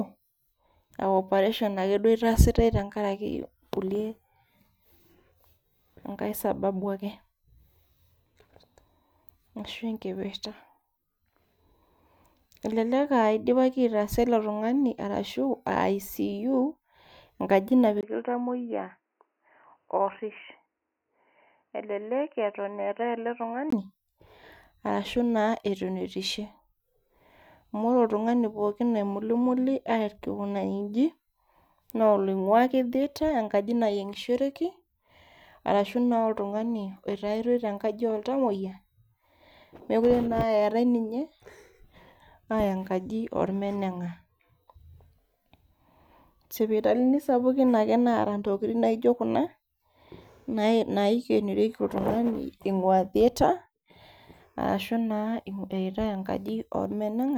aa operation akeduo itaasitae tenkaraki kulie enkae sababu ake ashu enkipirta elelek aa idipaki aitaasa ilo tung'ani arashu ICU enkaji napiki iltamoyia orrish elelek eton eetae ele tung'ani arashu naa etunutishe amu ore oltung'ani pookin oimulimuli aikunaki inji naa oloing'ua ake theatre enkaji nayieng'ishoreki arashu naa oltung'ani oitaitoi tenkaji oltamoyia mekure naa eetae ninye aaya enkaji ormeneng'a isipitalini sapukin ake naata intokitin naijio kuna nae naikenorieki oltung'ani ing'ua theatre arshu naa eyaitae enkaji ormeneng'a.